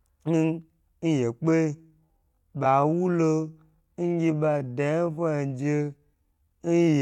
n yekpe. Ɓa wulo n gye ɓa dwu anyafwanya je lon